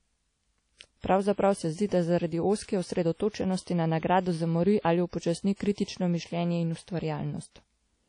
Pravzaprav se zdi, da zaradi ozke osredotočenosti na nagrado zamori ali upočasni kritično mišljenje in ustvarjalnost.